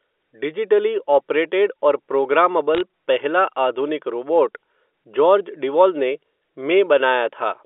digitally operated और programmable पेहला आधुनिक रोबोट, जॉर्ज डिवॉल ने, में बनाया था